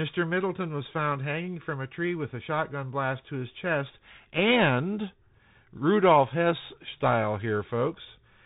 Mr. Middleton was found hanging from a tree with a shotgun blast to his chest and Rudolf Hess style here, folks,